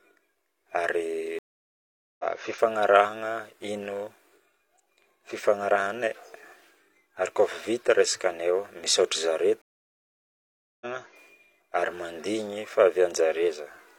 ari fifagnarahagna ino fifagnarahanay ary koa fa vita resaka anay misaotra zare ary mandigny fiavinjare zaho